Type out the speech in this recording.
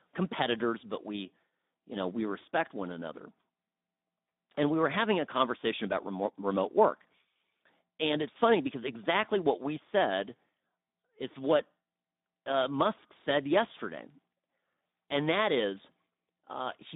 competitors, but we, you know, we respect one another. And we were having a conversation about remote work. And it's funny because exactly what we said is what uh, Musk said yesterday, and that is uh, he